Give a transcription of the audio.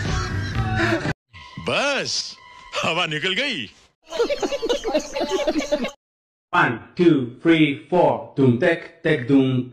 बस हवा निकल गई One, two, three, four. Doom tech, tech, doom